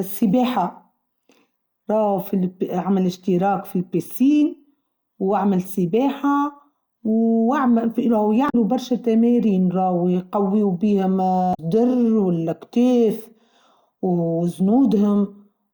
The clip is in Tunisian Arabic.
للسباحة، أعمل اشتراك في البسين، وأعمل سباحة، و يعملو برشا تمارين ويقويوا بيهم صدر والكتاف وزنودهم